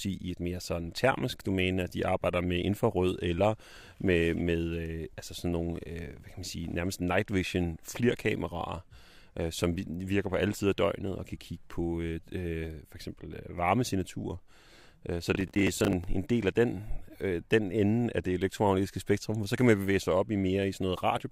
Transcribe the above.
i, i et mere sådan termisk domæne, at de arbejder med infrarød eller med, med øh, altså sådan nogle, øh, hvad kan man sige, nærmest night vision flerkameraer, øh, som virker på alle tider af døgnet og kan kigge på øh, øh, for eksempel øh, varmesignaturer. Øh, så det, det er sådan en del af den, øh, den ende af det elektromagnetiske spektrum, og så kan man bevæge sig op i mere i sådan noget radiobølger,